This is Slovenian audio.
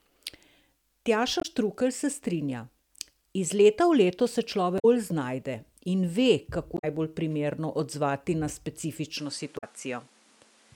Taša Štrukelj se strinja: 'Iz leta v leto se človek bolj znajde in ve, kako najbolj primerno odzvati na specifično situacijo.